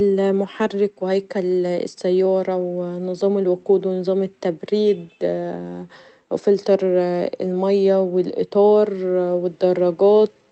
المحرك و هيكل السياره و نظام الوقود و نظام التبريد و فلتر المايه و الإطار و الدرجات.